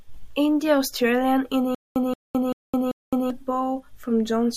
In the Australian innings short ball from John